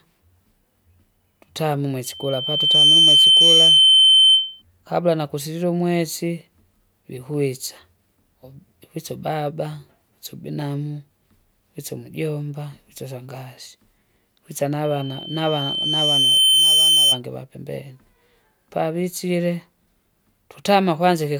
tutame umwesi kula patutame umwesi kula. Kabla nakusilula umwesi, vikwisa, u- ikwisa ubaba, ikwisa ubinamu, ikwisa umjomba ikwisa usangasi, kwisa navana nava- navana navana vangi vapembeni, pavisile, tutama kwanza